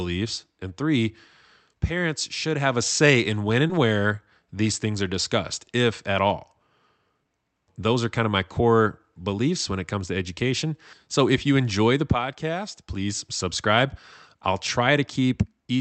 beliefs. And three, parents should have a say in when and where these things are discussed, if at all. Those are kind of my core beliefs when it comes to education. So if you enjoy the podcast, please subscribe. I'll try to keep each